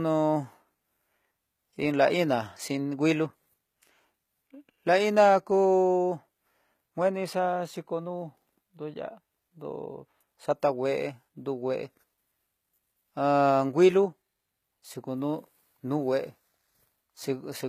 iin la iná, xhin nguilo la ku nguenia xa'á xhikono tuyá ndo xatangue du ngue an nguilo, yuku nú nu ngue xi